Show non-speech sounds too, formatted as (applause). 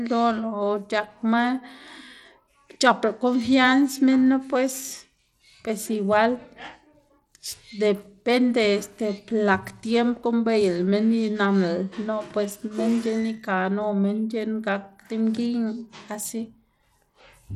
ldoꞌlá o c̲h̲akma (noise) o c̲h̲aplá konfianz minnu pues, pues igual (noise) depende blak tiemb guꞌnnbeylá minn y nanlá no (noise) pues minn c̲h̲eꞌn ikaná o minn c̲h̲eꞌn gak demgiyná asi. (noise)